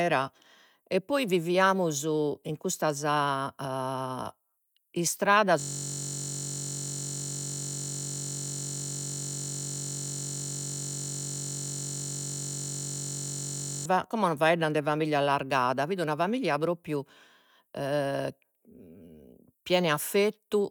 e poi viviamus in custas istradas fa como faeddan de familia allargada, fit una familia propriu piena 'e affettu